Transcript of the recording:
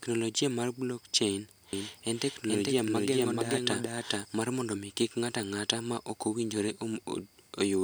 Teknolojia mar blokchein en teknolojia mageng'o data mar mondo omi kik ng'at ang'ata ma okowinjore oyude